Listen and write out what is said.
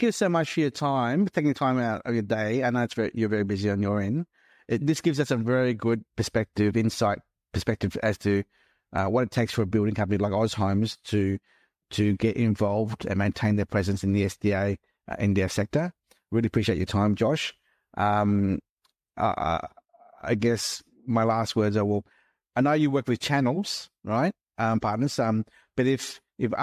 you so much for your time, taking time out of your day. I know it's very, you're very busy on your end. It, this gives us a very good perspective, insight perspective as to uh, what it takes for a building company like AUSHOMES to to get involved and maintain their presence in the SDA uh, in their sector. Really appreciate your time, Josh. Um, uh, uh, I guess my last words are: Well, I know you work with channels, right, um, partners. Um, but if if